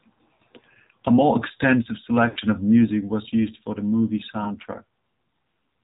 A more extensive selection of music was used for the movie soundtrack.